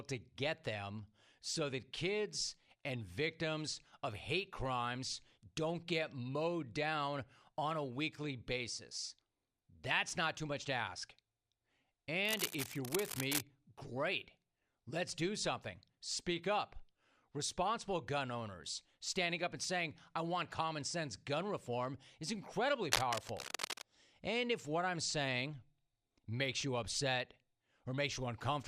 to get them so that kids and victims of hate crimes don't get mowed down on a weekly basis. That's not too much to ask. And if you're with me, great. Let's do something. Speak up. Responsible gun owners standing up and saying, I want common sense gun reform is incredibly powerful. And if what I'm saying makes you upset or makes you uncomfortable,